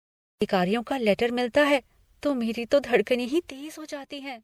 अधिकारियों का लेटर मिलता है, तो मेरी तो धड़कने ही तेज़ हो जाती हैं।